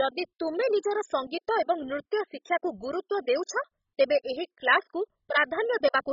ଯଦି ତୁମେ ନିଜର ସଙ୍ଗୀତ ଏବଂ ନୃତ୍ୟ ଶିକ୍ଷାକୁ ଗୁରୁତ୍ଵ ଦେଉଛ, ତେବେ ଏହି କ୍ଳାସ୍‌କୁ ପ୍ରାଧାନ୍ୟ ଦେବାକୁ